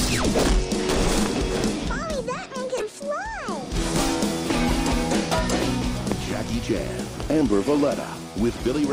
Jackie Amber Valletta, with Billy